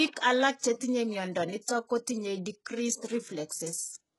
Biik alak chetinye mnyondo niton ko tinye decreased reflexes